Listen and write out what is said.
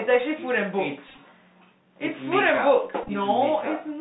it's aids it's makeup it's makeup